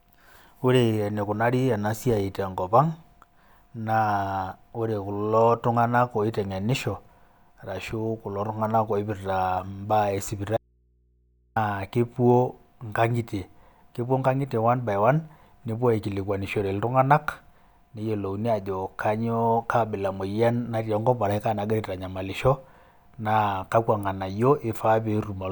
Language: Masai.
Ore enikunari ena siai te nkop ang' naa ore kulo tung'anak oiteng'enisho arashu kulo tung'anak oipirta imbaa e sipitali naa kepuo nkang'itie nkang'itie one by one nepuo aikilikwanishore iltung'anak neyolouni ajo kanyoo kaa abila emoyian natii enkop arashu kaa nagira aitanyamalisho naa kakwa ng'anayio ifaa peetum